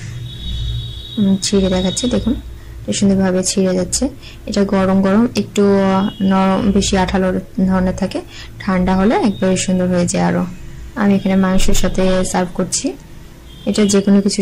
ছিঁড়ে দেখাচ্ছে দেখুন সুন্দরভাবে ছিঁড়ে যাচ্ছে এটা গরম গরম একটু নরম বেশি আঠালো ধরনের থাকে ঠান্ডা হলে একবারে সুন্দর হয়ে যায় আরও আমি এখানে মাংসের সাথে সার্ভ করছি এটা যে কোনো কিছুর